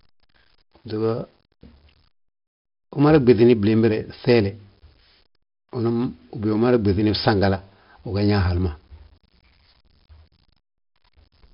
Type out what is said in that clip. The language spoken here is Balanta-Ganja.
Umada ɓéŧini bliimbiri ŧéele, u umada ɓéŧini bsangala uga ñaa hal ma.